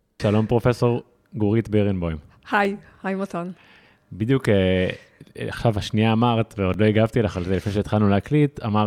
שלום פרופסור גורית בירנבוים. היי, היי מתן. בדיוק אה, עכשיו השנייה אמרת, ועוד לא הגבתי לך על זה לפני שהתחלנו להקליט, אמרת,